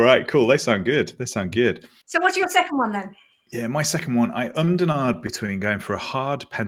right, cool. They sound good. They sound good. So, what's your second one then? Yeah, my second one, I undenied between going for a hard